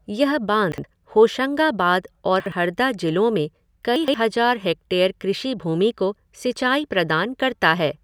यह बाँध होशंगाबाद और हरदा जिलों में कई हजार हेक्टेयर कृषि भूमि को सिंचाई प्रदान करता है।